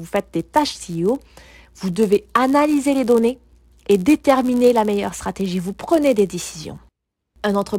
faites des tâches CEO, vous devez analyser les données, et déterminer la meilleure stratégie. Vous prenez des décisions. Un autre